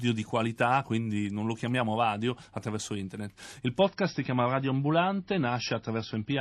di qualità, quindi non lo chiamiamo radio, attraverso internet. Il podcast si chiama Radio Ambulante, nasce attraverso NPR,